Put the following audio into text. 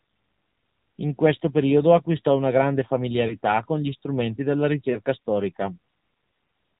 In questo periodo acquistò una grande familiarità con gli strumenti della ricerca storica.